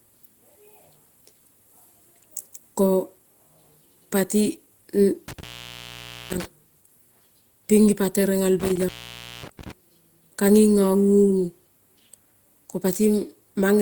ko pati pin ni pa tere nolbe ka nin nonuonon ko pat man